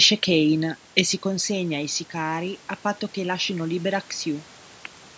Kane e si consegna ai sicari a patto che lascino libera Xiu.